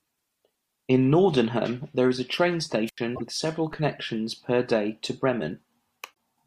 In Nordenham there is a train station with several connections per day to Bremen.